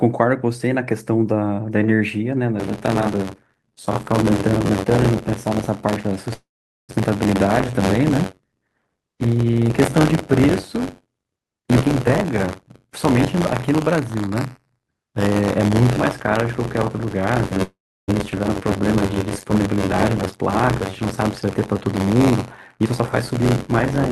concordo com você na questão da, da energia, né? Não adianta nada só ficar aumentando, aumentando e não pensar nessa parte da sustentabilidade também, né? E questão de preço e o que entrega, somente aqui no Brasil, né? É, é muito mais caro de qualquer outro lugar. Também eles tiveram problema de disponibilidade das placas, a gente não sabe se vai ter para todo mundo, e isso só faz subir mais ainda